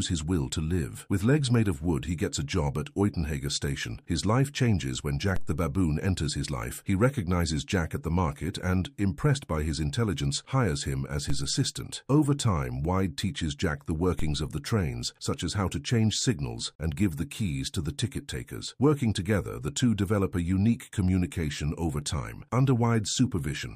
his will to live. With legs made of wood, he gets a job at Uitenhage Station. His life changes when Jack the Baboon enters his life. He recognizes Jack at the market and, impressed by his intelligence, hires him as his assistant. Over time, Wide teaches Jack the workings of the trains, such as how to change signals and give the keys to the ticket takers. Working together, the two develop a unique communication over time. Under Wide's supervision,